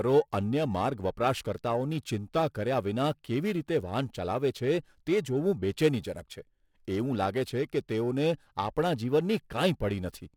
અન્ય માર્ગ વપરાશકર્તાઓની ચિંતા કર્યા વિના કેવી રીતે વાહન ચલાવે છે તે જોવું બેચેનીજનક છે. એવું લાગે છે કે તેઓને આપણા જીવનની કાંઈ પડી નથી.